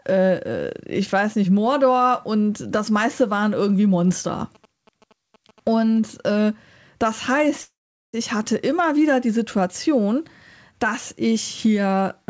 äh, äh, ich weiß nicht, Mordor und das meiste waren irgendwie Monster. Und äh, das heißt, ich hatte immer wieder die Situation, dass ich hier